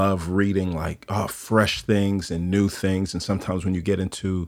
love reading like oh, fresh things and new things. And sometimes when you get into